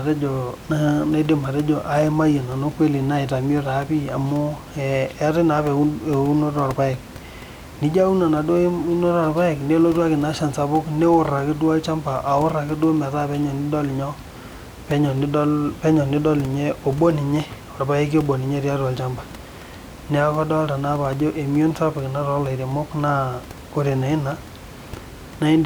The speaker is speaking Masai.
atejo na naidim atejo aitamie pii amu keetae na eunoto orpaek nijo aun irpaek nelotu enchan aor olchamba aor akeduo metaa penyo nidol nyoo orpaeki obo tiatua olchamba neaku kadolta ajo emion sapuk tolaremok na ore na ina indim